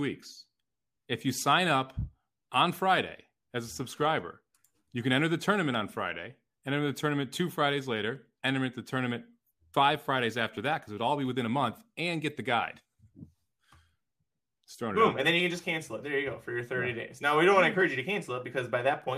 weeks. If you sign up on Friday as a subscriber, you can enter the tournament on Friday, enter the tournament two Fridays later, enter the tournament five Fridays after that, because it would all be within a month, and get the guide. Boom, and then you can just cancel it. There you go for your 30 yeah. days. Now we don't want to encourage you to cancel it because by that point